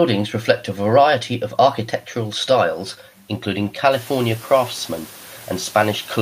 Buildings reflect a variety of architectural styles, including California Craftsman and Spanish